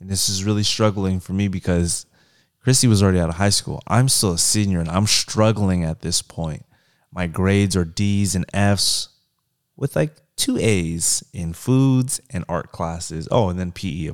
And this is really struggling for me because Chrissy was already out of high school. I'm still a senior and I'm struggling at this point. My grades are D's and F's with like two A's in foods and art classes. Oh, and then PE, of